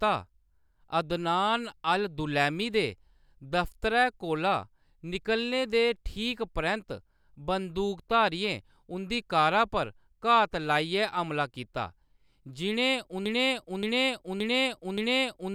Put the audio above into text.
Adnan al Dulaimi दे दफ्तरै कोला निकलने दे ठीक परैंत्त, बंदूकधारियें उंʼदी कारै पर घात लाइयै हमला कीता, जि'नें